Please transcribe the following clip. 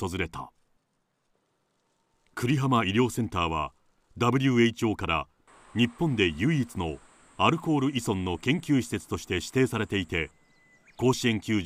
訪れた栗浜医療センターは WHO から日本で唯一のアルコール依存の研究施設として指定されていて甲子園球